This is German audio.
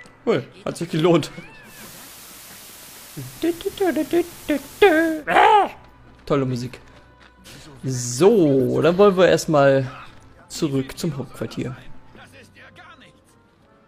Cool, hat sich gelohnt. Tolle Musik. So, dann wollen wir erstmal zurück zum Hauptquartier.